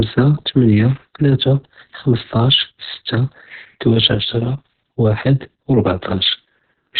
חַמְסָה, תְּמְנִיָה, תְּלָאתָה, חַמְשְׁטַאש, שִׁתַּה, תְּוַאש עֲשָׂרָה, וַחַד וְרְבְעְטַאש,